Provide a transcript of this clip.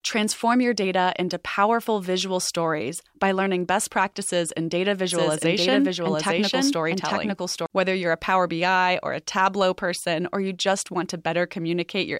Transform your data into powerful visual stories by learning best practices in data visualization and technical storytelling. Whether you're a Power BI or a Tableau person, or you just want to better communicate your